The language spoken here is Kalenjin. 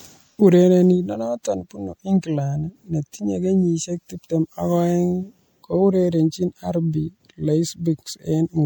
Urerenindenoto bunu England netinye kenyisiek tiptem ak oeng kourerenjin RB Leipzig eng